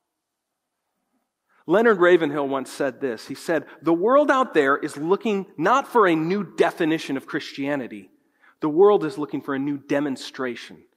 Leonard Ravenhill once said this. He said, The world out there is looking not for a new definition of Christianity, the world is looking for a new demonstration